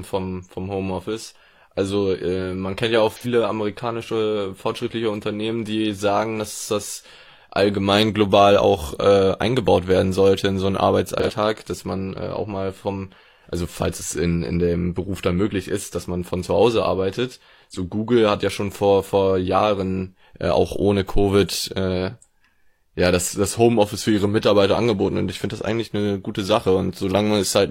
vom, vom Homeoffice also äh, man kennt ja auch viele amerikanische fortschrittliche Unternehmen, die sagen, dass das allgemein global auch äh, eingebaut werden sollte in so einen Arbeitsalltag, dass man äh, auch mal vom, also falls es in, in dem Beruf dann möglich ist, dass man von zu Hause arbeitet. So Google hat ja schon vor, vor Jahren äh, auch ohne Covid äh, ja, das, das Homeoffice für ihre Mitarbeiter angeboten und ich finde das eigentlich eine gute Sache und solange man es halt